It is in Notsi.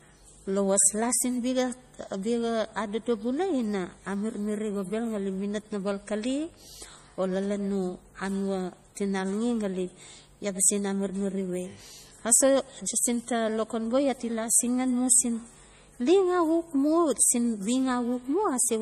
lawas, la siin bia-biaxa adodo bula, ina amirmir xobel ngali minat naba xalkale o lalon no anua tinalnge ngali iaa ba sen amirmiri we, aso jacinta lokonboiaa ti la singan mu siin leng axuk mu, siin leng axuk mu ase